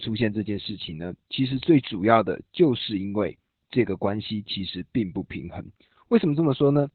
出现这件事情呢？其实最主要的就是因为。这个关系其实并不平衡。为什么这么说呢？